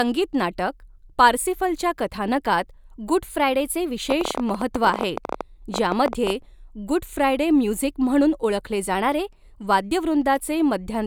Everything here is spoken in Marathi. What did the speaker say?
संगीत नाटक पारसिफलच्या कथानकात गुड फ्रायडेचे विशेष महत्त्व आहे, ज्यामध्ये गुड फ्रायडे म्युझिक म्हणून ओळखले जाणारे वाद्यवृंदाचे